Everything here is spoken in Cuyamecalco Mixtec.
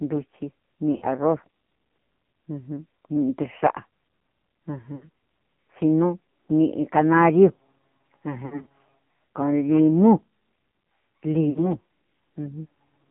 Ntutyi ñii arroz ujun ñii ntuxa'a ajan si no ñii kanariu ajan kon limu limu.